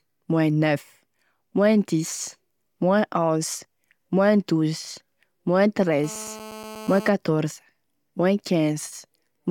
moins neuf, moins dix, moins onze, moins douze, moins treize, moins quatorze, moins quinze,